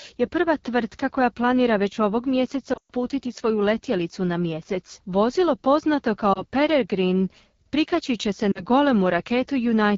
je prva tvrtka koja planira već ovog mjeseca uputiti svoju letjelicu na mjesec. Vozilo poznato kao Peregrine prikaći će se golemu raketu United